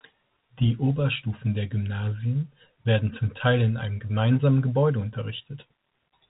Die Oberstufen der Gymnasien werden zum Teil in einem gemeinsamen Gebäude unterrichtet.